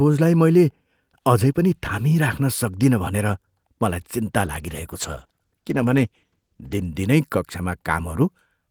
कार्यबोझलाई मैले अझै पनि थामिराख्न सक्दिनँ भनेर मलाई चिन्ता लागिरहेको छ किनभने दिनदिनै कक्षामा कामहरू